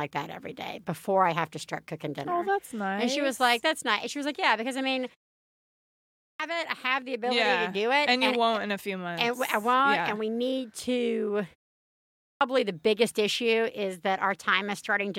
like that every day before I have to start cooking dinner. Oh, that's nice. And she was like, "That's nice." And she was like, "Yeah, because I mean, have it. I have the ability yeah. to do it. And you and, won't in a few months. And I won't. Yeah. And we need to. probably the biggest issue is that our time is starting to